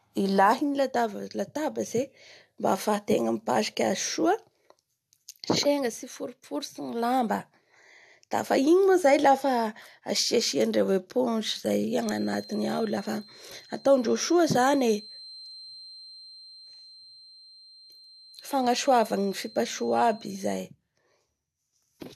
Lahy ny lata-latabatsy ee, mba hahafahategna mipasoky azy soa senga tsy hiforoporotsy ny lamba dafa igny moa zay lafa asiasiandreo éponge i ao agnatiny ao lafa ataondreo soa zany. Fagnasoava ny fipasoha aby izay.